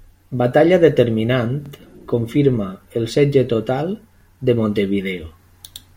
Batalla determinant, confirma el setge total de Montevideo.